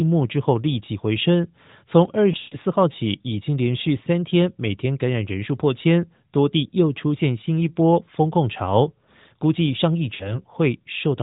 幕之后立即回升。从二十四号起，已经连续三天每天感染人数破千，多地又出现新一波封控潮，估计上亿会受到